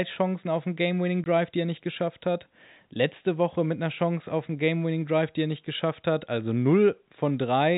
Chancen auf einen Game-Winning-Drive, die er nicht geschafft hat. Letzte Woche mit einer Chance auf einen Game-Winning-Drive, die er nicht geschafft hat. Also 0 von 3